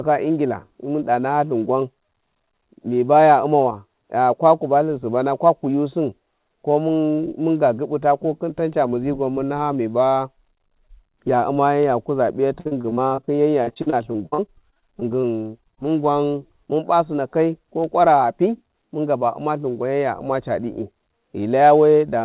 ndaka Ingila, mun da naha lthin gwan miba ya u`mawa kwakwu ba thin suba kwakwu yuusin ko mun gyibuta u'ms kwakwu yuusin ko munmun ga gyibsuta ko khin tan ca muzi mun naha miba ya u'ma yan ya kuza p'ijstin gma khin yan ya cina ithin gwan, ghingin mun gwan mun p'a sinakai, ko kwrara gha pi, mun gaba u`ma Ithin gwan yan ya u`ma ca di'i ghi lays we da